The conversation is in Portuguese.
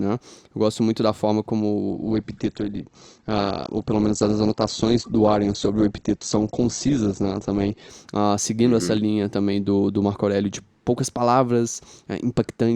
né? Eu gosto muito da forma como o epiteto ele, uh, ou pelo menos as anotações do Arian sobre o epiteto são concisas, né? Também uh, seguindo uhum. essa linha também do, do Marco Aurélio de poucas palavras, é, impactante